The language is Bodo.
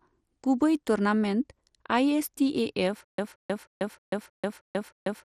गुबै टुर्नामेन्ट, आईएसटीएएफ